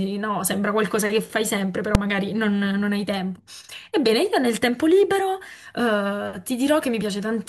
no, sembra qualcosa che fai sempre, però magari non non hai tempo. Ebbene, io nel tempo libero. Eh, ti dirò che mi piace